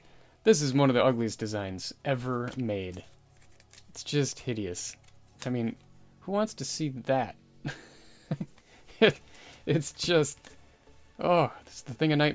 this is one of the ugliest designs ever made. It's just hideous. I mean, who wants to see that? It's just... Oh, this is the thing of